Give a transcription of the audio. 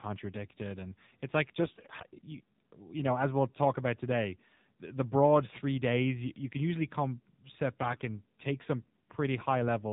contradicted, and it's like just you, you know as we'll talk about today, the broad three days you, you can usually come set back and take some pretty high level